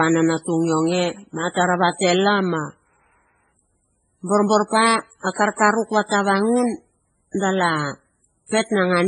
ananatung ionge na tar ravate la ma, borbor pa a karkaruk va tavangun dala pet nagandi,